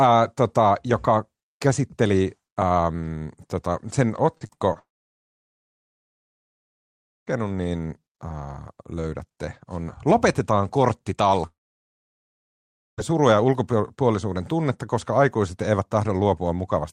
äh, tota, joka käsitteli Ähm, tota, sen otsikko lukenut, niin Äh, löydätte, on Lopetetaan korttitalkoot. surua ja ulkopuolisuuden tunnetta, koska aikuiset eivät tahdo luopua mukavasta